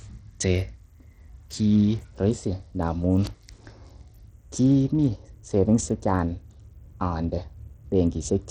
cheki roisi ndamaun kimi savings che kiran onde benkishek